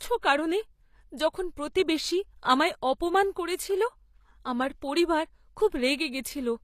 কারণে যখন প্রতিবেশী আমায় অপমান করেছিল আমার পরিবার খুব রেগে গেছিল!